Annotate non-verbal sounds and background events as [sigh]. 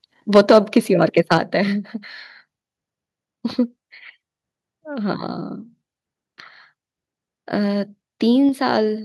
वो तो अब किसी और के साथ है [laughs] हाँ अ, तीन साल